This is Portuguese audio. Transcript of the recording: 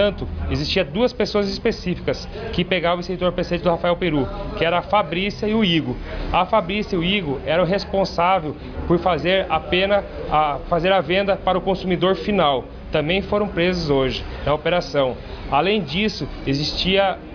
entanto, existia duas pessoas específicas que pegavam esse entorpecente do Rafael Peru, que era a Fabrícia e o Igo. A Fabrícia e o Igo eram responsáveis por fazer a pena, a, fazer a venda para o consumidor final também foram presos hoje na operação. Além disso, existia